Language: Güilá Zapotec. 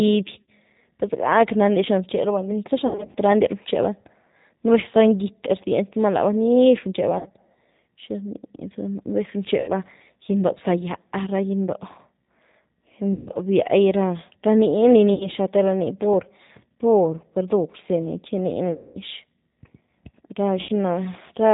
gyíedy per ziega queity nandía xina runcherubani, nic'za xnana queity randía runcheban, nubéz lanyí gíité rídien uma labaa nizh runcheban, xiranizano, nubéz runcheba gyíndoó bzagyiáh ra gyíndoó, gyíndoó biaági ra nini nizh terani pur-pur verdur zeni chi nini nizh, ra xina, ra